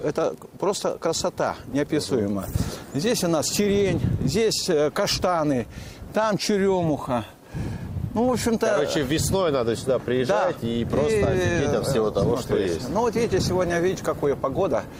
это просто красота неописуемая. Здесь у нас сирень, здесь э, каштаны, там черемуха. Ну, в общем-то... Короче, весной надо сюда приезжать да, и просто и, офигеть от всего того, смотрите. что есть. Ну, вот видите, сегодня, видите, какая погода.